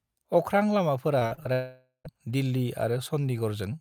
अख्रां लामाफोरा दिल्ली आरो चंडीगढ़जों